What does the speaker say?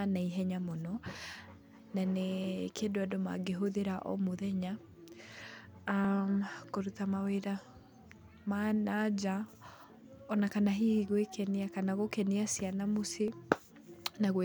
naihenya mũno na nĩ kĩndũ andũ mangĩhũthĩra o mũthenya kũruta mawĩra ma nanja. Ona kana hihi gwĩkenia kana gũkenia ciana mũciĩ na